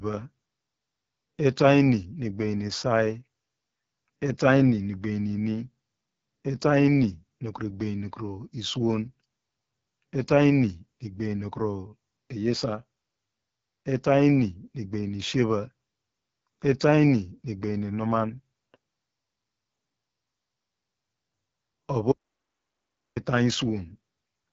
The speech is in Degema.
itany ini nu egbem novu itany ini nu egbem nu iva itany ini nu egbem nu isai itany ini nu egbem ni ini itany ini nukru nu egbem nu iswon itany ini nukru egbem nu iyisa itany ini nu egbem isheva itany ini nu egbem nu inuman ovu itany iswon